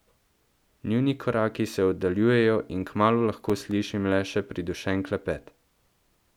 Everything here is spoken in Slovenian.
Njuni koraki se oddaljujejo in kmalu lahko slišim le še pridušen klepet.